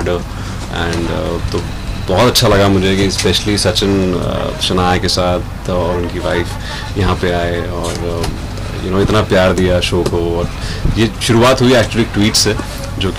harder and तो बहुत अच्छा लगा मुझे कि स्पेशली सचिन uh, शनाया के साथ और उनकी वाइफ यहाँ पे आए और यू um, नो इतना प्यार दिया शो को और ये शुरुआत हुई एक्चुअली ट्वीट से जो